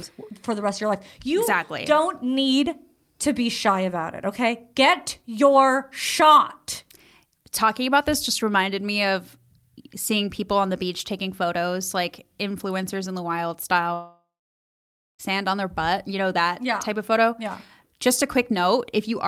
for the rest of your life. You exactly. don't need to be shy about it. Okay, get your shot. Talking about this just reminded me of seeing people on the beach taking photos, like influencers in the wild style, sand on their butt, you know, that yeah. type of photo. Yeah. Just a quick note if you